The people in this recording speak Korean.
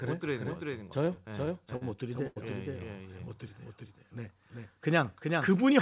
보니까. 그래? 못 들이는 것 같아요. 저요? 네. 저 못 들이대요. 예, 예. 못 들이대요. 네. 그냥 그분이